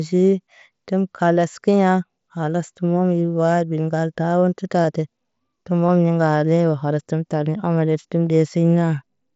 majik təm kalas ki ɲaa kalas tu waŋi wa bi ŋgal ta wan tu ta tɛ. Tum mɔɲɛ ŋalɛ o wa kalas tum tari le ɔlɛ gɛsiŋ ɲaa.